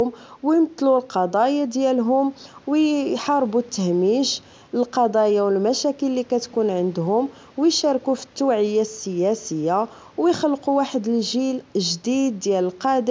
ويمتلو القضايا ديالهوم ويحاربو التهميش القضايا و المشاكل لي كتكون عندهم ويشاركو فالتوعية السياسية ويخلقو واحد الجيل جديد ديال القادة